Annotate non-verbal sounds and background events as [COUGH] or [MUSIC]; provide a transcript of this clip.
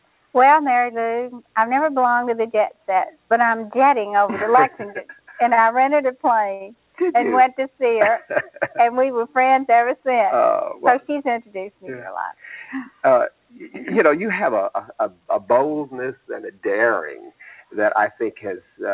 well, Mary Lou, I've never belonged to the jet set, but I'm jetting over to Lexington. [LAUGHS] and I rented a plane. Did and you? went to see her, and we were friends ever since. Uh, [LAUGHS] well, so she's introduced me yeah. to a lot. Uh, you know, you have a, a, a, boldness and a daring that I think has,